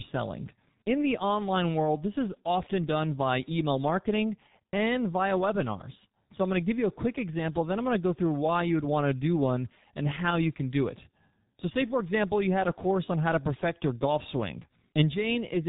selling. In the online world, this is often done via email marketing and via webinars. So I'm going to give you a quick example, then I'm going to go through why you would want to do one and how you can do it. So, say for example, you had a course on how to perfect your golf swing. And Jane is